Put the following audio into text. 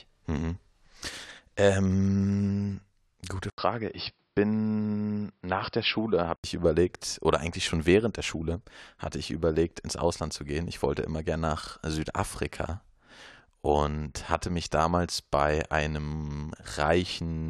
Mhm. Ähm, gute Frage. Ich bin nach der Schule, habe ich überlegt, oder eigentlich schon während der Schule, hatte ich überlegt, ins Ausland zu gehen. Ich wollte immer gern nach Südafrika und hatte mich damals bei einem reichen